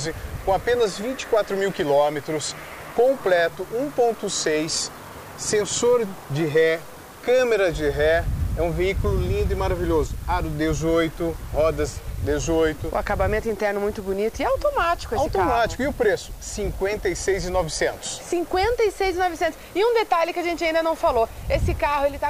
com apenas 24 mil quilômetros, completo, 1.6, sensor de ré, câmera de ré, é um veículo lindo e maravilhoso. Aro ah, 18, rodas 18. O acabamento interno muito bonito e é automático esse Automático. Carro. E o preço? 56,900. 56,900. E um detalhe que a gente ainda não falou. Esse carro ele está